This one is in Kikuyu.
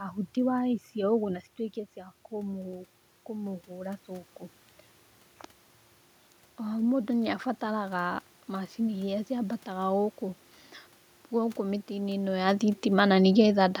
ndakahutie waya ici na citwĩke cia kũmũhũra cũku. Oho mũndũ nĩ abataraga macini iria ciambataga gũkũ mĩtĩ-inĩ ĩno ya thitima na nĩgetha